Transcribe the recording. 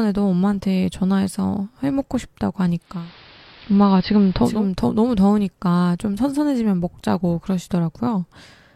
전에도 엄마한테 전화해서 해 먹고 싶다고 하니까 엄마가 지금 더, 너무 더우니까 좀 선선해지면 먹자고 그러시더라고요.